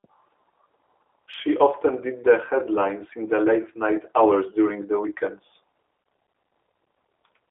She often did the headlines in the late night hours during the weekends.